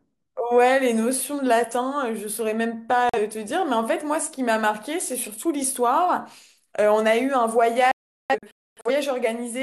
Ouais, les notions de latin, euh, je saurais même pas euh, te dire. Mais en fait, moi, ce qui m'a marqué, c'est surtout l'histoire. Euh, on a eu un voyage, euh, un voyage organisé